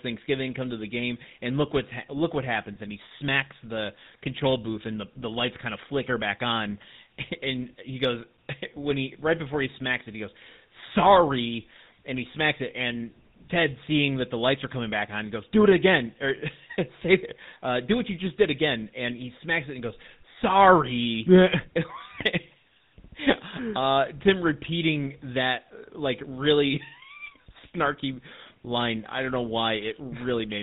Thanksgiving, come to the game, and look what's ha- look what happens, and he smacks the control booth, and the the lights kind of flicker back back on, and he goes when he right before he smacks it, he goes sorry, and he smacks it, and Ted, seeing that the lights are coming back on, he goes, "Do it again," or say, uh, "Do what you just did again," and he smacks it and goes, "Sorry." uh, Tim repeating that like really snarky line. I don't know why it really made